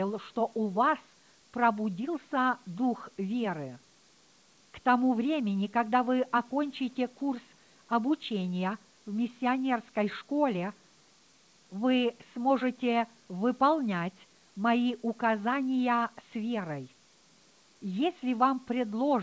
что у вас пробудился дух веры. К тому времени, когда вы окончите курс обучения в миссионерской школе, вы сможете выполнять мои указания с верой. Если вам предложат